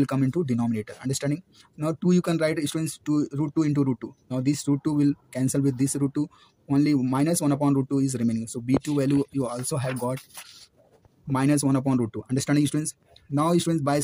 will come into denominator. Understanding? Now 2 you can write students 2 root 2 into root 2. Now this root 2 will cancel with this root 2. Only minus 1 upon root 2 is remaining. So b2 value you also have got minus 1 upon root 2. Understanding students? Now students by